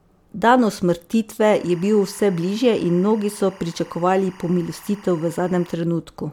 Dan usmrtitve je bil vse bližje in mnogi so pričakovali pomilostitev v zadnjem trenutku.